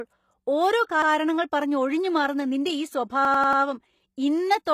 ഓരോ കാരണങ്ങൾ പറഞ്ഞ് ഒഴിഞ്ഞുമാറുന്ന നിൻ്റെ ഈ സ്വഭാവം ഇന്നത്തോടെ